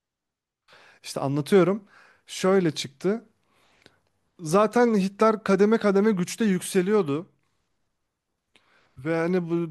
İşte anlatıyorum. Şöyle çıktı. Zaten Hitler kademe kademe güçte yükseliyordu. Ve hani bu